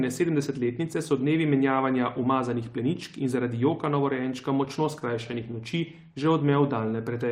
sedemdesetice so dnevi menjavanja umazanih pleničk in zaradi joka novorojenčka močno skrajšanih noči že odmev daljne